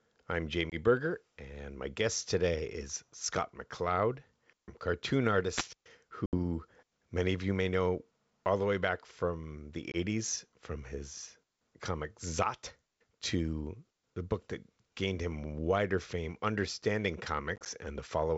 I'm Jamie Berger, and my guest today is Scott McCloud, cartoon artist who many of you may know all the way back from the 80s, from his comic Zot to the book that gained him wider fame, Understanding Comics, and the follow